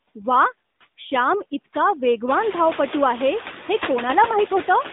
वाह! श्याम इतका वेगवान धावपटू आहे हे कोणाला माहीत होतं?